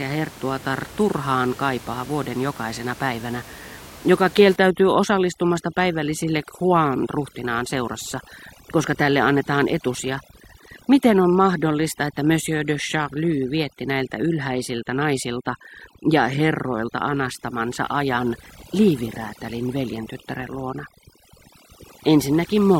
ja herttuatar turhaan kaipaa vuoden jokaisena päivänä, joka kieltäytyy osallistumasta päivällisille Juan ruhtinaan seurassa, koska tälle annetaan etusia, Miten on mahdollista, että Monsieur de Charlie vietti näiltä ylhäisiltä naisilta ja herroilta anastamansa ajan liiviräätälin veljen tyttären luona? Ensinnäkin